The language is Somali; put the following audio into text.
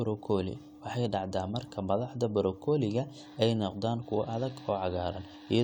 brokolli waxay dhacdaa marka madaxda brokolliga ay noqdaan kuwo adag oo cagaaran, iyada